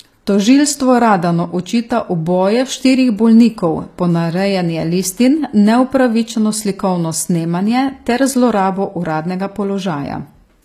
Tožilstvo Radanu očita uboje štirih bolnikov, ponarejanje listin, neupravičeno slikovno snemanje ter zlorabo uradnega položaja.